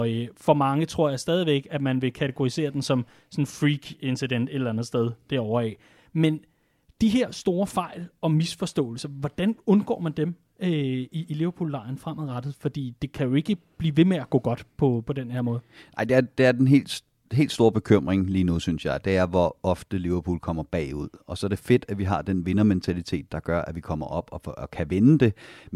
øh, for mange tror jeg stadigvæk, at man vil kategorisere den som sådan en freak-incident et eller andet sted derovre af. Men de her store fejl og misforståelser, hvordan undgår man dem øh, i, i Liverpool-lejren fremadrettet? Fordi det kan jo ikke blive ved med at gå godt på, på den her måde. Nej, det er, det er den helt helt store bekymring lige nu, synes jeg, det er, hvor ofte Liverpool kommer bagud. Og så er det fedt, at vi har den vindermentalitet, der gør, at vi kommer op og, for, og kan vinde det.